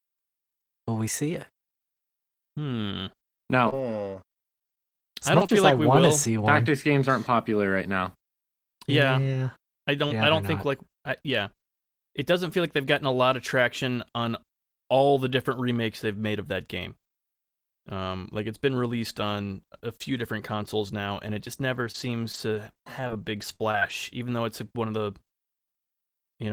Will we see it? Hmm. Now. Hmm. As I don't feel like I we will. See one. Tactics games aren't popular right now. Yeah, yeah. I don't. Yeah, I don't think not. like. I, yeah, it doesn't feel like they've gotten a lot of traction on all the different remakes they've made of that game. Um, like it's been released on a few different consoles now, and it just never seems to have a big splash, even though it's one of the, you